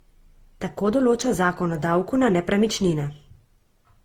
Tako določa zakon o davku na nepremičnine.